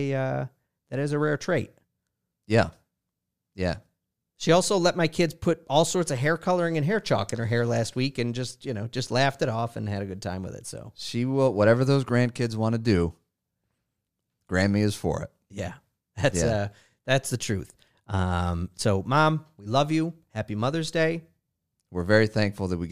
uh, that is a rare trait. Yeah, yeah. She also let my kids put all sorts of hair coloring and hair chalk in her hair last week, and just you know just laughed it off and had a good time with it. So she will whatever those grandkids want to do. Grammy is for it. Yeah, that's yeah. Uh, that's the truth. Um, so, mom, we love you. Happy Mother's Day. We're very thankful that we